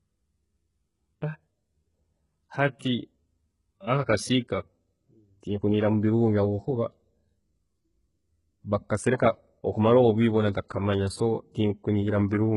﻿hati aka akasiika tinkunihiramu birungi habwokuba bakakasereka okumara obwiire bwoona ntakukamanya so tinkunihiramu